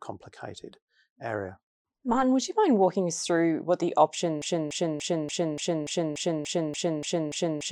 complicated area. Martin, would you mind walking us through what the options